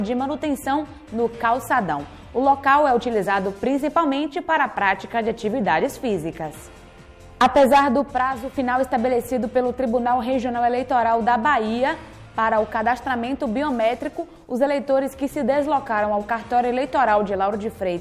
de manutenção no calçadão. O local é utilizado principalmente para a prática de atividades físicas. Apesar do prazo final estabelecido pelo Tribunal Regional Eleitoral da Bahia, para o cadastramento biométrico os eleitores que se deslocaram ao cartório eleitoral de Lauro de Freitas